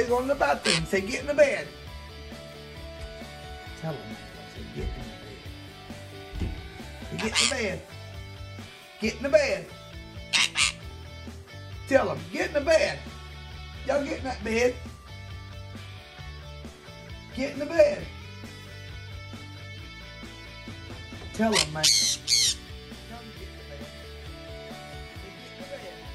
he's going to the bathroom. Say, get in the bed. Tell him. Say, get in the bed. Say, get in the bed. Get in the bed. Tell them, get in the bed. Y'all get in that bed. Get in the bed. Tell them, man.